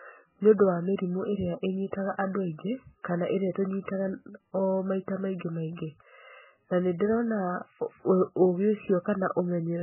nĩ ũndũ wa mĩrimũ ĩrĩa inyitaga andũ aingĩ, kana ĩrĩa ĩtũnyitaga o maita maingĩ maingĩ. Na nĩ ndĩrona ũgĩ ũcio kana ũmenyo